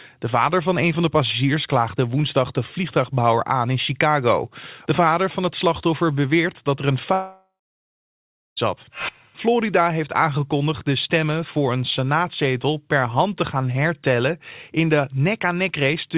De vader van een van de passagiers klaagde woensdag de vliegtuigbouwer aan in Chicago. De vader van het slachtoffer beweert dat er een fout zat. Florida heeft aangekondigd de stemmen voor een senaatzetel per hand te gaan hertellen in de nek-aan-nek -nek race